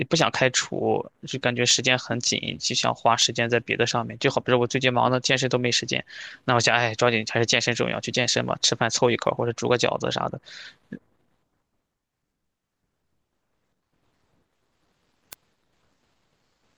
不想开厨，就感觉时间很紧，就想花时间在别的上面。就好比如我最近忙的健身都没时间，那我想，哎，抓紧还是健身重要，去健身吧，吃饭凑一口或者煮个饺子啥的。